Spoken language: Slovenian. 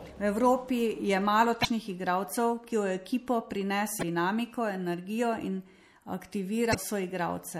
V Evropi je malo takšnih igralcev, ki v ekipo prinesejo dinamiko, energijo in aktivirajo soigralce.